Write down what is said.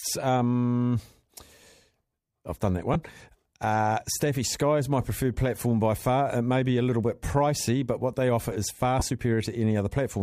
Um, I've done that one. Uh, Staffy Sky is my preferred platform by far. It may be a little bit pricey, but what they offer is far superior to any other platform.